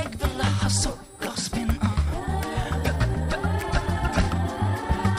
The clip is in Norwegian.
ville ha sukkerspinn